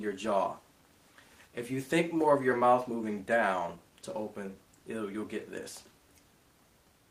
your jaw. If you think more of your mouth moving down to open, you'll get this.